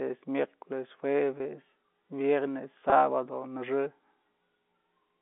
miercoles, jueves, viernes, sabado, nëxë.